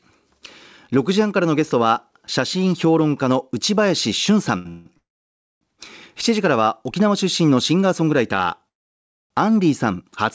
6時半からのゲストは写真評論家の内林俊さん7時からは沖縄出身のシンガーソングライターアンリーさん初